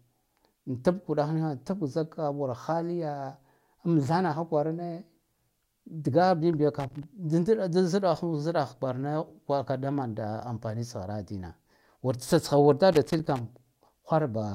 an tab kuɗah niha an tab zakka war hadiya anthanaha kwarane dga binbiya kam diɗida da zɗahu zɗah kwarane kwa ka da manda ampanio tsahra din war tsathsa war dada tsin kam hwar ba